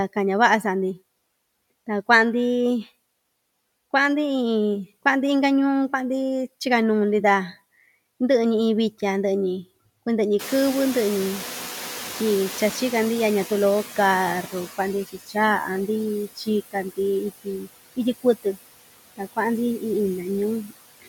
ta kaña vaꞌa saꞌa‑ndi ta kuaꞌa‑ndi kuaꞌa‑ndi iin iin kuaꞌa‑ndi inka ñuu kuaꞌa‑ndi chika nuu‑ndi ta ndyɨꞌɨ‑ñi iin vitya ndɨꞌɨ‑ñi kuandɨꞌɨ‑ñi kɨvɨ ndɨꞌɨ‑ñi tyi cha chika‑ndi iꞌya ñatuu loko karu kuaꞌa‑ndi chiꞌin chaꞌa‑ndi chika‑ndi ityi kuɨtɨ ta kuaꞌa‑ndi iin iin ndaꞌa ñuu